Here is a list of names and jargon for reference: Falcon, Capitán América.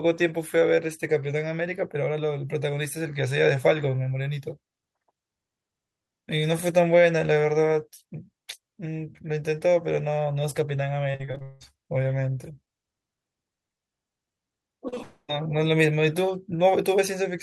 tiempo fui a ver este Capitán América, pero ahora lo- el protagonista es el que hacía de Falcon, el morenito. Y no fue tan buena, la verdad. Mm, Lo intentó, pero no, no es Capitán América, pues, obviamente. No, no es lo mismo. ¿Y tú, no, tú ves ciencia